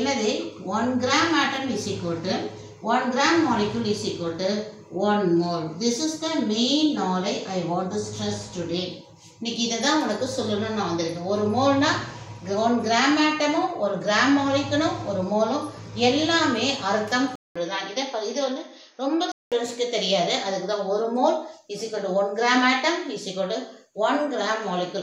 என்னது one gram atom is equal to one gram molecule is equal to one mole this is the main knowledge I want to stress today இன்னைக்கு இதை தான் உங்களுக்கு சொல்லணும்னு நான் வந்திருக்கேன் ஒரு மோல்னால் ஒன் கிராம் ஆட்டமும் ஒரு கிராம் மொழிக்கணும் ஒரு மோலும் எல்லாமே அர்த்தம் ஒன்று தான் இதை இது வந்து ரொம்ப ஸ்டூடெண்ட்ஸ்க்கு தெரியாது அதுக்கு தான் ஒரு mole is equal to one gram atom is equal one gram molecule